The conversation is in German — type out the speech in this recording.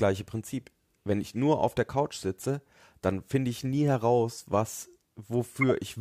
gleiche Prinzip. Wenn ich nur auf der Couch sitze, dann finde ich nie heraus, was, wofür ich